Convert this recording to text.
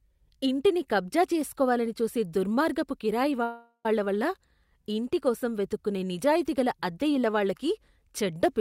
ఇంటిని కబ్జా చేస్కోవాలని చూసే దుర్మార్గపు కిరాయి వాళ్ళ వల్ల ఇంటి కోసం వెతుక్కునే నిజాయతీగల అద్దెఇళ్ళవాళ్ళకి చెడ్డ